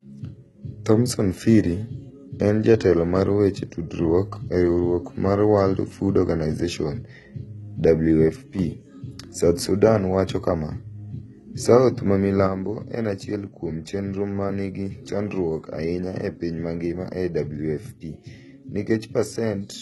Thomson Phiri en jatelo mar weche tudruok e riwruok mar World Food Organization, WFP, South Sudan wacho kama: "South mamilambo en achiel kuom chenro ma nigi chandruok ahinya e piny mangima ne WFP, nikech pasent